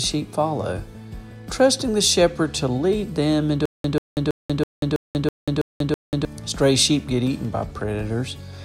sheep follow trusting the shepherd to lead them into Stray sheep get eaten by predators.